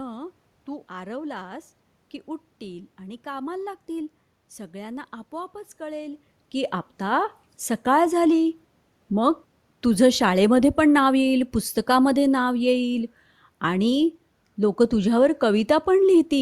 तू आरवलास की उठतील आणि कामाला लागतील सगळ्यांना आपोआपच कळेल की आप्ता सकाळ झाली मग तुझं शाळेमध्ये पण नाव येईल पुस्तकामध्ये नाव येईल आणि लोक तुझ्यावर कविता पण लिहितील